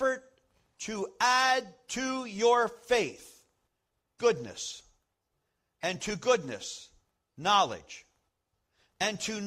to add to your faith goodness, and to goodness, knowledge and to